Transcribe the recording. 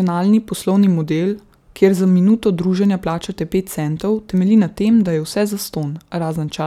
poslovni model, kjer za minuto druženja plačate pet centov, temelji na tem, da je vse zastonj, razen